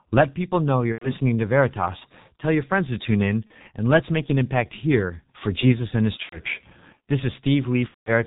let people know you're listening to Veritas, tell your friends to tune in, and let's make an impact here for Jesus and His church. This is Steve Lee for Veritas